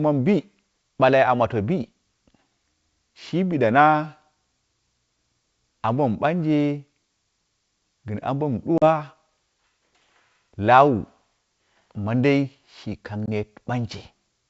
mamu bii, balai a mato bii, shi bideng ambo mɨ banje gɨn ambo ma duwo lawa mandai shiu kang neet banje